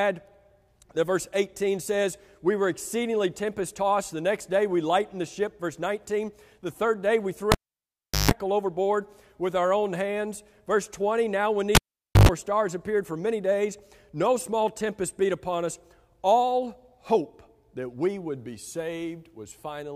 the verse 18 says, We were exceedingly tempest tossed. The next day we lightened the ship. Verse 19, the third day we threw tackle overboard with our own hands. Verse 20, now when neither nor stars appeared for many days, no small tempest beat upon us. All hope that we would be saved was finally